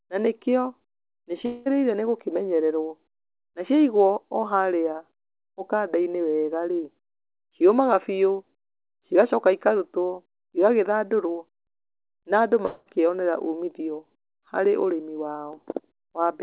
Na nĩkĩo, nĩciagĩrĩire nĩgũkĩmenyererwo, na ciaigwo o harĩa mũkanda-inĩ wega rĩ, ciũmaga biũ, cigacoka ikarutwo, igagĩthandũrwo, na andũ magakĩonera umithio, harĩ ũrĩmi wao wa